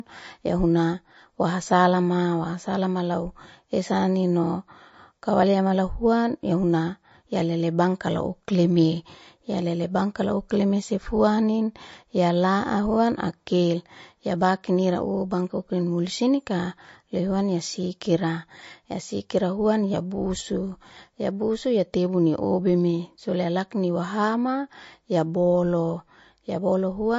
ya huanwaha salama, waha sala malau esa anino, kaule mala huan y huna ya lele bangkala ukleme, ya hulele bangkala ukleme sefua anin ya la'a huan akel, ya baknira ubang kukle munisinika ye huan le sikira. ya sikira huan ya busu, ya busu ya tebuni obime solea yakni wahama ya bolu, ya bolu huan